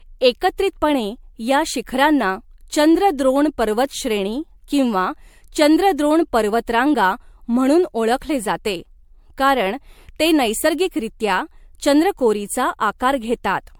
एकत्रितपणे, या शिखरांना चंद्रद्रोण पर्वत श्रेणी किंवा चंद्रद्रोण पर्वत रांगा म्हणून ओळखले जाते, कारण ते नैसर्गिकरित्या चंद्रकोरीचा आकार घेतात.